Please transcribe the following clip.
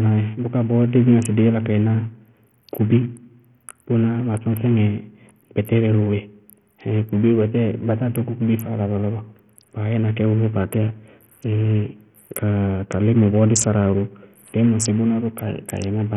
dzɛ, bʋká bɔɔ dí dzɩñŋá sɩ dɩí yála ka yɛná kubé, bʋnáá ma tʋñ fɛŋɛ gbɛtɛrɛ róó dzɛ, kubé, batáa tɔkɔ kubé faala bɔɔ, baá yɛna kɛ bɔɔ baa gɛ yá ɩɩɩŋ ka límɔ bɔɔ dí sáláa ró, dɩí mɔsí bʋná ró ka- ka yɛná baá